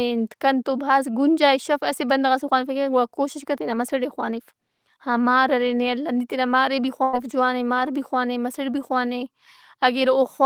انت کنتو بھاز گنجائش اف، اسہ بندغ ئسے خوانفنگ کیوہ گڑا کوشش کہ تینا مسڑ ئے خوانِف۔ ہا مار ارے نے اللہ نی تینا مارے بھی خوانف جوان اے مارئے بھی خوانف جوان اے۔ مار بھی خوانہِ مسڑ بھی خوانہِ۔ اگر او